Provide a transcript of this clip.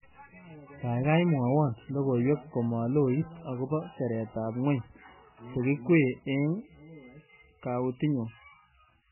Gaigai mwawon logoywek komaloit agoba gereetab ngweny chekikwee eng kauntinyu